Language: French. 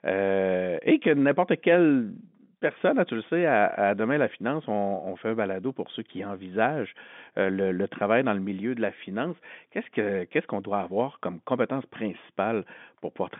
euh, et que n'importe quel personne, hein, tu le sais, à, Demain la Finance, on, fait un balado pour ceux qui envisagent euh, le, travail dans le milieu de la finance. Qu'est-ce qu'on doit avoir comme compétence principale pour pouvoir